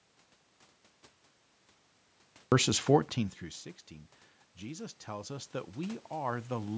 verses 14 through 16, Jesus tells us that we are the